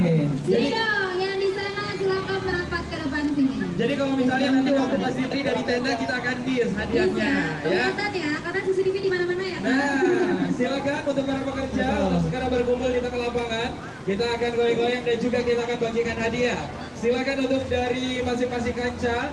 Jadi kalau misalnya iya, nanti iya. waktu pas dipanggil dari tenda kita akan dis hadiahnya iya, ya. ya, karena CCTV di mana-mana ya. Nah, silakan untuk para pekerja iya. untuk segera berkumpul di tengah lapangan. Kita akan goyang-goyang dan juga kita akan bagikan hadiah. Silakan untuk dari masing-masing kaca,